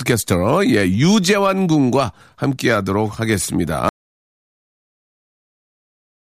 브로드캐스터 예, 유재환 군과 함께하도록 하겠습니다.